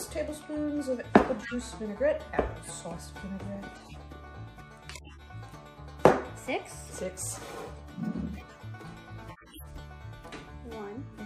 tablespoons of apple juice vinaigrette, apple sauce vinaigrette. Six? Six. One,